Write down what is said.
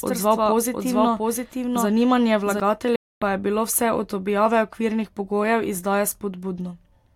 ministrstva odzval pozitivno, zanimanje vlagateljev pa je bilo vse od objave okvirnih pogojev izdaje spodbudno.